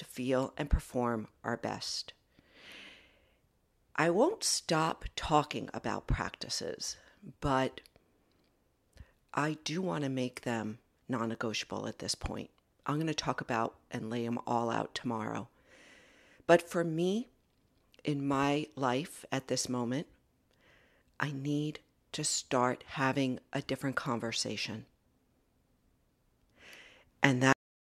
feel and perform our best. I won't stop talking about practices, but I do want to make them non negotiable at this point. I'm going to talk about and lay them all out tomorrow. But for me, in my life at this moment, I need to start having a different conversation. And that